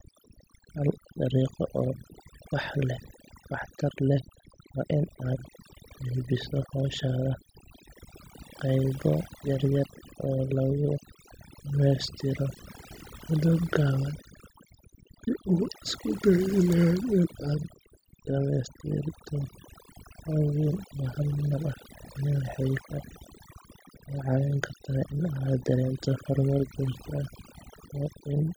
Hal dariiqo oo waxtar leh waa in aad qaybiso hawshaada qaybo yaryar oo lagu dhammaystiro muddo gaaban, halkii aad isku dayi lahayd inaad dhammaystirto hawl weyn oo hal mar ah. Tani waxay kaa caawin kartaa inaad dareento horumar joogto ah iyo in